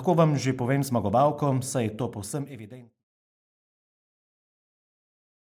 "Lahko vam že povem zmagovalko, saj je to povsem evidentno, če ste kaj spremljali zadnje festivale.